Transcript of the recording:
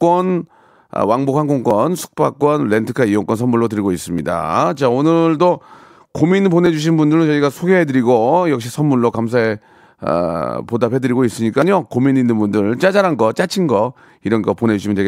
아, 왕복 항공권, 숙박권, 렌트카 이용권 선물로 드리고 있습니다. 자, 오늘도 고민 보내주신 분들은 저희가 소개해드리고 역시 선물로 감사해 아, 보답해드리고 있으니까요. 고민 있는 분들 짜잘한 거, 짜친 거 이런 거 보내주시면